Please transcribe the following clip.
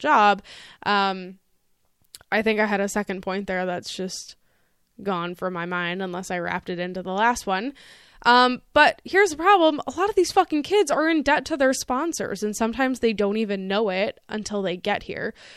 job. Um, I think I had a second point there that's just gone from my mind unless I wrapped it into the last one. Um, but here's the problem a lot of these fucking kids are in debt to their sponsors, and sometimes they don't even know it until they get here.